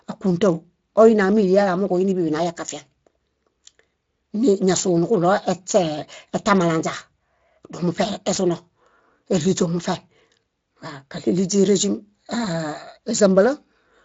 ákuntau oine ámiliale amooġo oini bíḃi nayakafiaŋ. Níñasoo nuġuɭoeśee etamalanźa, domufe ezuno, éɭiźo mufe wakay, éɭiźi reĵim. Aaa ézambala,